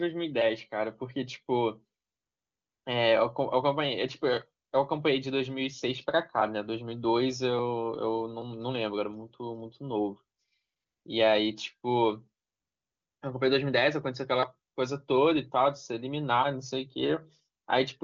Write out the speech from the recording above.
2010, cara, porque, tipo. É, eu, acom- eu acompanhei, é, tipo, eu eu acompanhei de 2006 pra cá, né? 2002 eu, eu não, não lembro, era muito, muito novo. E aí, tipo, eu acompanhei 2010, aconteceu aquela coisa toda e tal, de ser eliminado, não sei o quê. Aí, tipo,